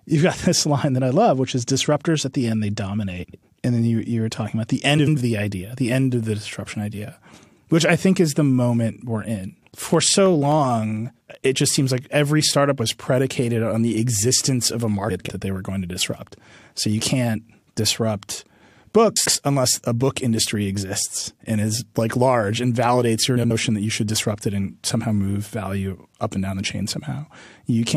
You've got this line that I love, which is disruptors at the end, they dominate and then you you were talking about the end of the idea, the end of the disruption idea, which I think is the moment we're in. For so long, it just seems like every startup was predicated on the existence of a market that they were going to disrupt. So you can't disrupt books unless a book industry exists and is like large and validates your notion that you should disrupt it and somehow move value up and down the chain somehow. You can't